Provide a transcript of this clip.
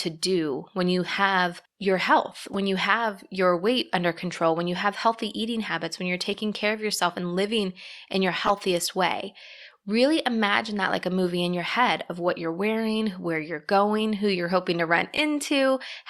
to do when you have your health, when you have your weight under control, when you have healthy eating habits, when you're taking care of yourself and living in your healthiest way? Really imagine that like a movie in your head of what you're wearing, where you're going, who you're hoping to run into,